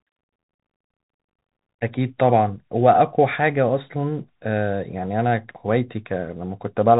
أكيد طبعا وأقوى حاجة أصلا آه يعني أنا هوايتي ك... لما كنت